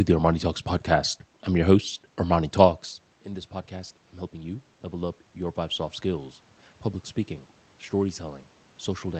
to the Armani Talks podcast. I'm your host, Armani Talks. In this podcast, I'm helping you level up your five soft skills public speaking, storytelling, social